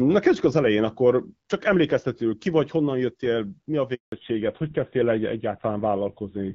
Na kezdjük az elején, akkor csak emlékeztetül, ki vagy, honnan jöttél, mi a végzettséget, hogy kezdtél egyáltalán vállalkozni,